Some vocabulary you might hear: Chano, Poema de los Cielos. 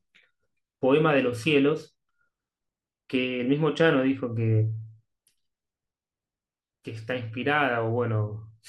Poema de los Cielos, que el mismo Chano dijo que que está inspirada, o bueno,